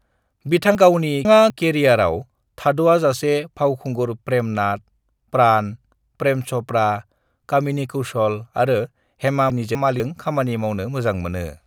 "बिथाङा गावनि केरियारआव थाद'आजासे फावखुंगुर प्रेम नाथ, प्राण, प्रेम चोपड़ा, कामिनी कौशल आरो हेमा मालिनीजों खामानि मावनो मोजां मोनो।"